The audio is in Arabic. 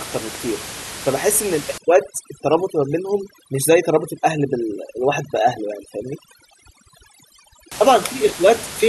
اكتر بكتير فبحس ان الاخوات الترابط ما بينهم مش زي ترابط الاهل بالواحد باهله يعني فاهمني طبعا في اخوات في